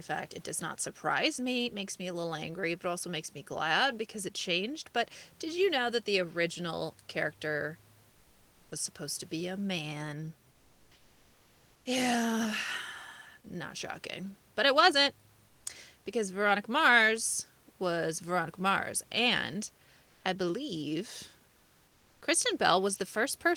fact. It does not surprise me, it makes me a little angry, but also makes me glad because it changed. But did you know that the original character was supposed to be a man? Yeah, not shocking. But it wasn't because Veronica Mars was Veronica Mars and I believe, Kristen Bell was the first person